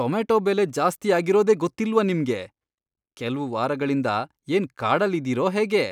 Tomato ಬೆಲೆ ಜಾಸ್ತಿಯಾಗಿರೋದೇ ಗೊತ್ತಿಲ್ವಾ ನಿಮ್ಗೆ? ಕೆಲ್ವ್ ವಾರಗಳಿಂದ ಏನ್ ಕಾಡಲ್ಲಿದೀರೋ ಹೇಗೆ?!